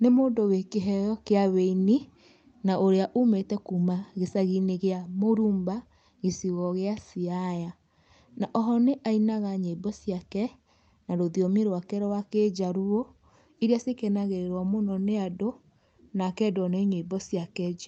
Nĩ mũndũ wĩ kĩheo kĩa wĩini, na ũrĩa ũmĩte kuma gĩcagi-inĩ kĩa Mũrumba gĩcigo gĩa Siaya. Na oho nĩainaga nyĩmbo ciake na rũthiomi rwake rwa kĩnjaruo irĩa cikenagĩrĩrwo mũno nĩ andũ, na akendwo nĩ nyĩmbo ciake